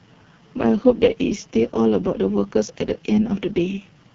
but I hope that it's still all about the workers at the end of the day